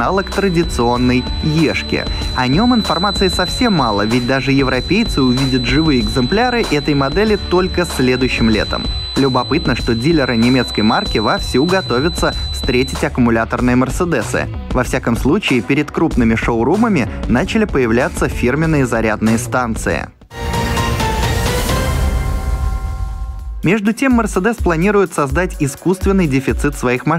аналог традиционной Ешки. О нем информации совсем мало, ведь даже европейцы увидят живые экземпляры этой модели только следующим летом. Любопытно, что дилеры немецкой марки вовсю готовятся встретить аккумуляторные «Мерседесы». Во всяком случае, перед крупными шоурумами начали появляться фирменные зарядные станции. Между тем, Mercedes планирует создать искусственный дефицит своих